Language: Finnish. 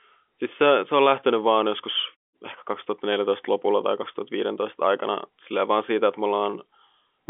Siis se, se on lähtenyt vaan joskus ehkä 2014 lopulla tai 2015 aikana silleen vaan siitä, että me ollaan,